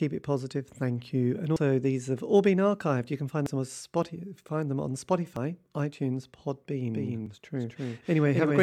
Keep It Positive, thank you. And also, these have all been archived. You can find those on Spotify, find them on Spotify, iTunes, Podbean. It's true. Anyway, have a great